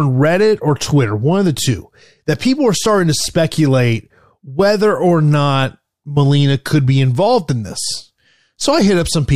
on Reddit or Twitter, one of the two, that people were starting to speculate whether or not Molina could be involved in this. So I hit up some